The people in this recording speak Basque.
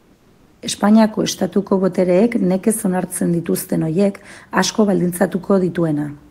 Espainiako Estatuko botereek nekez onartzen dituzten horiek, asko baldintzatuko dituena.